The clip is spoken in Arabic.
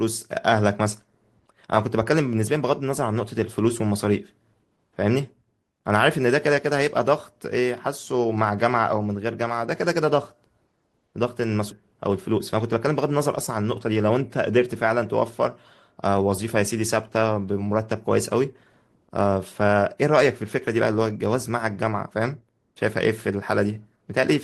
فلوس اهلك مثلا انا كنت بتكلم نسبيا بغض النظر عن نقطة الفلوس والمصاريف فاهمني انا عارف ان ده كده كده هيبقى ضغط ايه حاسه مع جامعة او من غير جامعة ده كده كده ضغط ضغط المسؤولية أو الفلوس فأنا كنت بتكلم بغض النظر أصلا عن النقطة دي لو أنت قدرت فعلا توفر آه، وظيفة يا سيدي ثابتة بمرتب كويس قوي آه، فإيه رأيك في الفكرة دي بقى اللي هو الجواز مع الجامعة فاهم شايفها إيه في الحالة دي متهيألي